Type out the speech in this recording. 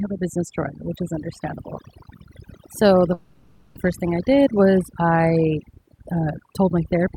have a business to run, which is understandable. So the first thing I did was I uh, told my therapist,